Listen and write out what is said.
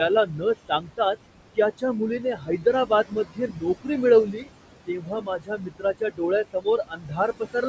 त्याला न सांगताच त्याच्या मुलीने हैदराबादमध्ये नोकरी मिळवली तेव्हा माझ्या मित्राच्या डोळ्यासमोर अंधार पसरला.